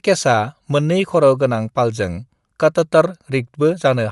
केचा मोन्नै खर' गोनां पालजों कटटर-रिग्डबो जानो